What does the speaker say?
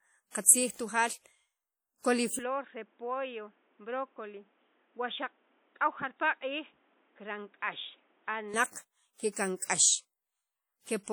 tziij tujaal coliflor, repollo, brócoli wa xaq'aw jarpala' q'iij kikb'an k'ax kira'an k'ax alnaq kika'n k'ax